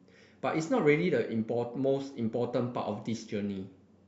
but it's not really the most important part of this journey